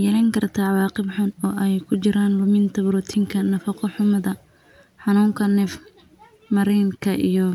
yeelan kartaa cawaaqib xun, oo ay ku jiraan luminta borotiinka, nafaqo-xumada, xanuunka neef-mareenka iyo